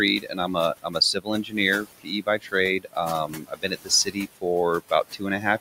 Reed, and I'm a I'm a civil engineer, PE by trade. Um, I've been at the city for about two and a half